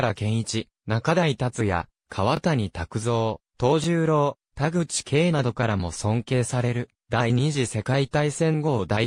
健一、中台達也、川谷拓三、東十郎、田口圭などからも尊敬される、第二次世界大戦後を代